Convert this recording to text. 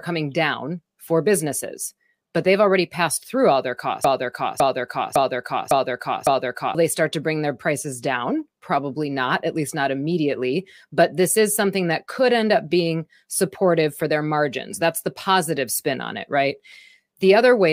coming down for businesses but they've already passed through all their costs. they start to bring their prices down? Probably not, at least not immediately. But this is something that could end up being supportive for their margins. That's the positive spin on it, right? The other way